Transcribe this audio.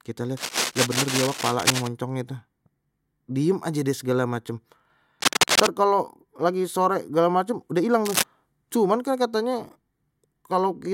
kita lihat lah bener biawak kepalanye moncongnye tuh diem aje deh segala macem ntar kalau lagi sore segala macem udah hilang tuh, cuman kan katanye kalau itu